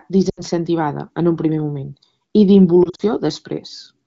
desincentivada, en un primer moment, i d'involució després.